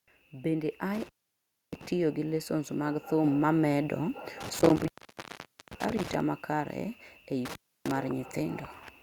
bende tiyo gi lessons mag thum mamedo makare ei mar nyithindo